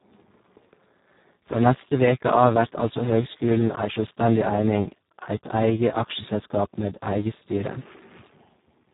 Frå neste veke av vert altså høgskulen ei sjølvstendig eining, eit eige aksjeselskap med eige styre.